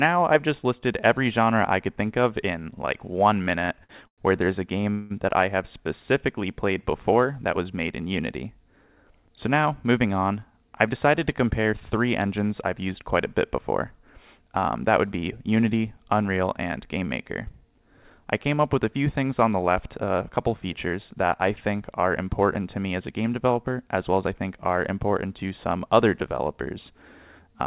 now, I've just listed every genre I could think of in like one minute where there's a game that I have specifically played before that was made in Unity. So now, moving on, I've decided to compare three engines I've used quite a bit before. Um, that would be Unity, Unreal, and GameMaker. I came up with a few things on the left, uh, a couple features that I think are important to me as a game developer, as well as I think are important to some other developers.